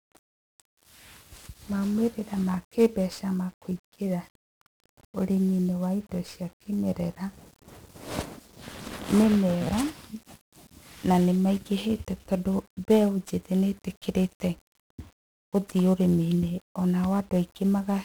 Maumĩrĩra ma kĩmbeca ma kũingĩra indo inĩ cia kĩmerera nĩ mega na nĩ maingĩhĩte tondũ mbeũ njĩthĩ nĩ ĩtĩkĩrĩte gũthiĩ ũrĩmi-inĩ ona andũ aingĩ